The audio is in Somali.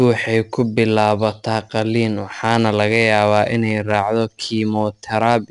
waxay ku bilaabataa qaliin waxaana laga yaabaa inay raacdo kiimoterabi